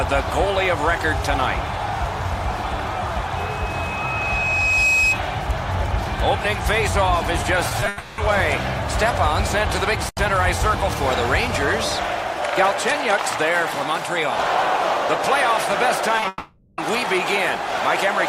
but the goalie of record tonight. Opening faceoff is just away. Stepan sent to the big center ice circle for the Rangers. Galchenyuk's there for Montreal. The playoffs, the best time we begin. Mike Emrick